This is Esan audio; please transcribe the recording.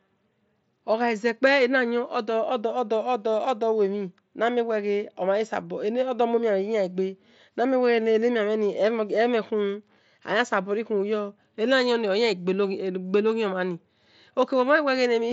ogazekpe eniayon odo-odo odo lue mhin namienwe odomui emi ameyielaghe eniemiememhe emheni khumu eni ayoni ole yaghi gbi eni omhani ok uwe bhole emhin